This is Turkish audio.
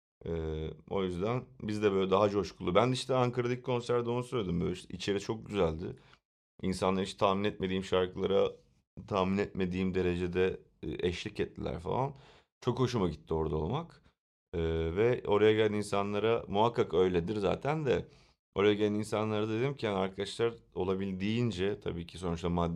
Ee, o yüzden biz de böyle daha coşkulu. Ben işte Ankara'daki konserde onu söyledim. Böyle işte içeri çok güzeldi. İnsanlar hiç tahmin etmediğim şarkılara tahmin etmediğim derecede e, eşlik ettiler falan. Çok hoşuma gitti orada olmak. Eee, ve oraya gelen insanlara muhakkak öyledir zaten de oraya gelen insanlara dedim ki, yani, arkadaşlar olabildiğince tabii ki sonuçta